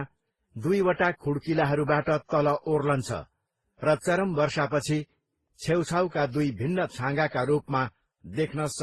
दुईवचा खुड्किलाहरूबाट तल ओर्लन्छ र चरम वर्षापछि छेउछाउका दुई भिन्न छाँगाका रूपमा देख्न